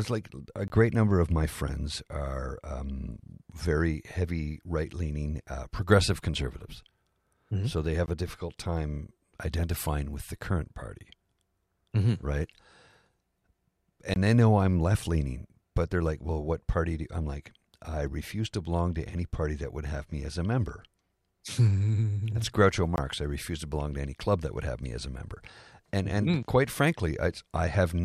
like a great number of my friends are um, very heavy right-leaning uh, progressive conservatives, mm-hmm. so they have a difficult time identifying with the current party, mm-hmm. right? And they know I'm left-leaning, but they're like, "Well, what party do?" I'm like I refuse to belong to any party that would have me as a member. That's Groucho Marx. I refuse to belong to any club that would have me as a member. And and mm. quite frankly, I, I have